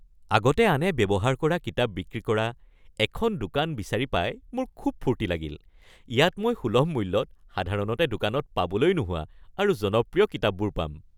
আগতে আনে ব্যৱহাৰ কৰা কিতাপ বিক্ৰী কৰা এখন দোকান বিচাৰি পাই মোৰ খুব ফূৰ্তি লাগিল। ইয়াত মই সুলভ মূল্যত সাধাৰণতে দোকানত পাবলৈ নোহোৱা আৰু জনপ্ৰিয় কিতাপবোৰ পাম।